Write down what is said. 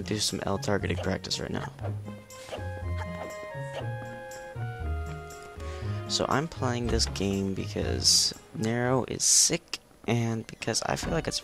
to do some L targeting practice right now. So I'm playing this game because Nero is sick and because I feel like it's a